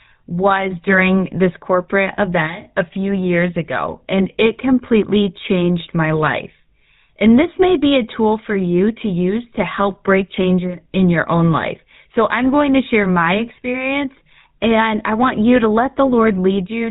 was during this corporate event a few years ago, and it completely changed my life. And this may be a tool for you to use to help break change in your own life. So I'm going to share my experience and I want you to let the Lord lead you